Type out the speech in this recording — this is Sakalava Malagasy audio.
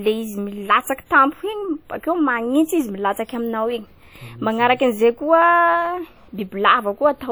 le izy milatsaky tampoka igny. Bakeo magnintsy izy milatsaky aminao iny. Magnaraky an’izay koa bibilava koa